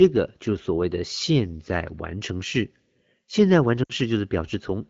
这个就所谓的现在完成式。现在完成式就是表示从